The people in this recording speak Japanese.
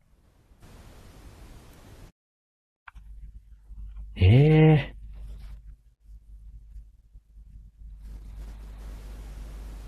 ええ、